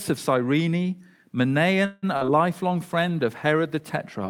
of Cyrene, Manaen, a lifelong friend of Herod the Tetrarch,